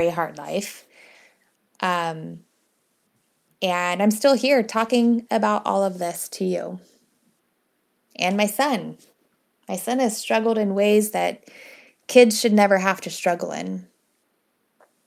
hard life. Um, and I'm still here talking about all of this to you and my son my son has struggled in ways that kids should never have to struggle in.